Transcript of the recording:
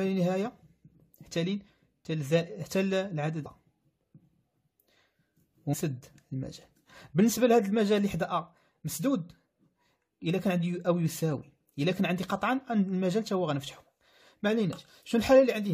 لنهايه حتى لين حتى العدد ا ونسد المجال بالنسبه لهذا المجال اللي حدا ا مسدود الا كان عندي او يساوي الا كان عندي قطعا المجال تا هو غنفتحو ما عليناش شنو الحاله اللي عندي